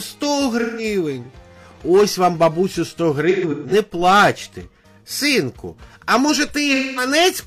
сто гривень. Ось вам, бабусю, сто гривень, не плачте. Синку, а може ти і гаманець